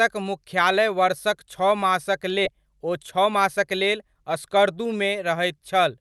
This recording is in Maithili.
मुख्यालय वर्षक छओ मासक लेल ओ छओ मासक लेल स्कर्दूमे रहैत छल।